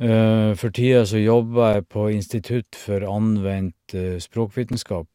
For tida så jobber jeg på institutt for anvendt språkvitenskap